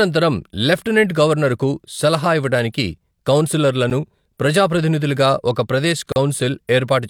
తదనంతరం లెఫ్టినెంట్ గవర్నరుకు సలహా ఇవ్వడానికి కౌన్సిలర్లను ప్రజా ప్రతినిధులుగా ఒక 'ప్రదేశ్ కౌన్సిల్' ఏర్పాటు